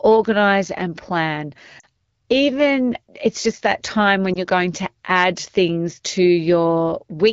organize and plan even it's just that time when you're going to add things to your